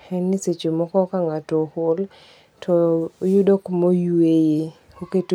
en ni seche moko kang'ato ool to yudo kumoyueye. Oketo